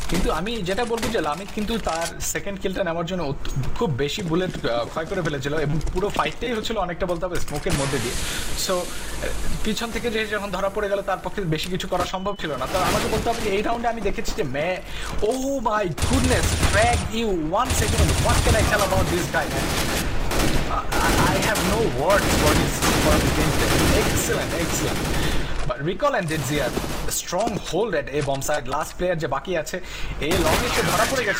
কিন্তু আমি যেটা বলবো যে লামিত কিন্তু তার সেকেন্ড কিলটা নেওয়ার জন্য খুব বেশি বুলেট ক্ষয় করে ফেলেছিল এবং পুরো ফাইটটাই হচ্ছিল অনেকটা বলতে হবে স্মোকের মধ্যে দিয়ে সো পিছন থেকে যে যখন ধরা পড়ে গেল তার পক্ষে বেশি কিছু করা সম্ভব ছিল না তো আমাকে বলতে হবে যে এই রাউন্ডে আমি দেখেছি যে মে oh my goodness track you one second what can I tell about this guy I have no words for this for this gameplay. Excellent, excellent. But recall and did Zia strong hold at A bomb side. Last player যে বাকি আছে এ লগে সে ধরা পড়ে গেছে